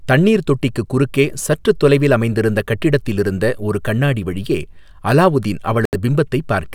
தண்ணீர் தொட்டிக்குக் குறுக்கே சற்று தொலைவில் அமைந்திருந்த கட்டிடத்திலிருந்த ஒரு கண்ணாடி வழியே அலாவுதீன் அவளது பிம்பத்தைப்